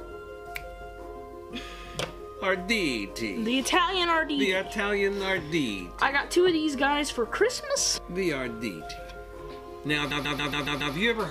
Arditi. The Italian Arditi. The Italian Arditi. I got two of these guys for Christmas. The Arditi. Now, have you ever